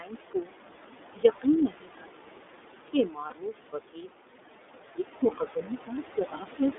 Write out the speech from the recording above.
client کو یقین نہیں تھا کہ معروف وکیل اِس مقدمے کا جواب کیسے